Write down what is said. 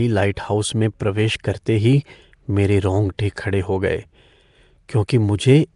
lighthouse में प्रवेश करते ही मेरे रोंगटे खड़े हो गए क्यूंकि मुझे